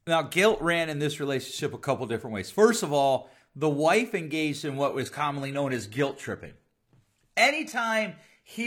Now, guilt ran in this relationship a couple different ways. First of all, the wife engaged in what was commonly known as guilt tripping. Anytime he